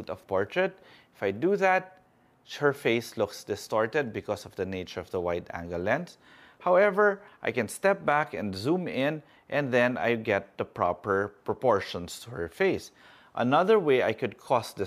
a portrait. If I do that, her face looks distorted because of the nature of the wide angle lens. However, I can step back and zoom in and then I get the proper proportions to her face. Another way I could cause